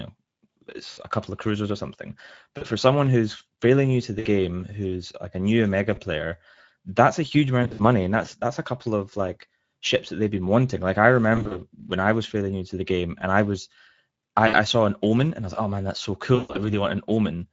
know it's a couple of cruisers or something. But for someone who's fairly new to the game, who's like a new mega player, that's a huge amount of money, and that's that's a couple of like ships that they've been wanting. Like I remember when I was fairly new to the game and I was I, I saw an omen and I was like, oh man, that's so cool. I really want an omen.